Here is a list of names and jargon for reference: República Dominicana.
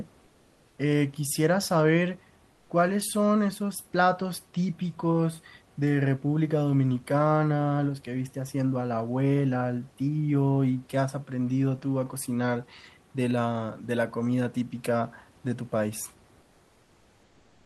Eh, quisiera saber cuáles son esos platos típicos de República Dominicana, los que viste haciendo a la abuela, al tío, y qué has aprendido tú a cocinar de la, de la comida típica de tu país.